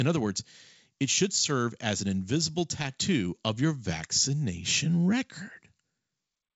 In other words, it should serve as an invisible tattoo of your vaccination record.